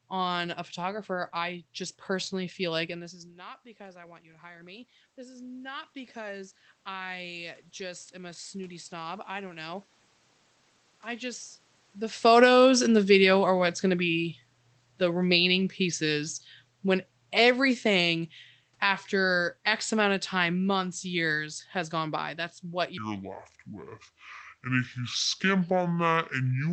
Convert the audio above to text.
on a photographer, I just personally feel like, and this is not because I want you to hire me, this is not because I just am a snooty snob. I don't know. I just, the photos and the video are what's going to be the remaining pieces when everything after X amount of time, months, years has gone by. That's what you're left with. And if you skimp on that and you